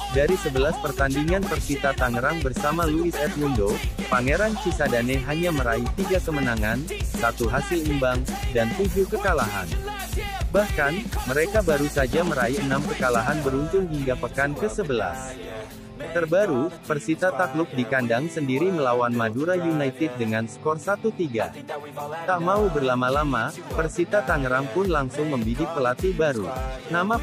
dari 11 pertandingan Persita Tangerang bersama Luis Edmundo, Pangeran Cisadane hanya meraih 3 kemenangan, satu hasil imbang, dan 7 kekalahan. Bahkan, mereka baru saja meraih 6 kekalahan beruntung hingga pekan ke-11. Terbaru, Persita takluk di kandang sendiri melawan Madura United dengan skor 1-3. Tak mau berlama-lama, Persita Tangerang pun langsung membidik pelatih baru. Nama